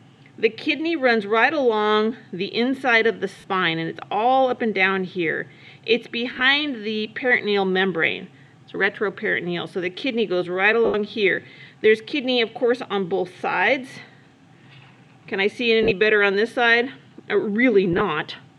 the kidney runs right along the inside of the spine and it's all up and down here. It's behind the peritoneal membrane. It's retroperitoneal. So the kidney goes right along here. There's kidney, of course, on both sides. Can I see it any better on this side? Uh, really not.